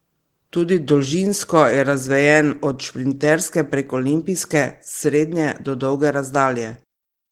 Tudi dolžinsko je razvejen, od šprinterske prek olimpijske, srednje do dolge razdalje.